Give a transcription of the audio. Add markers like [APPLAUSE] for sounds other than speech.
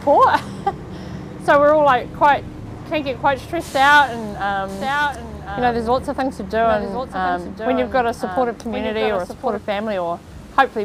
support. [LAUGHS] so we're all like quite, can get quite stressed out and um, you know, there's lots of things to do and um, when you've got a supportive community or a supportive family or hopefully